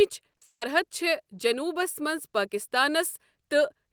امچ سرحد چھ جنوٗبَس مَنٛز پٲکِستانس تہٕ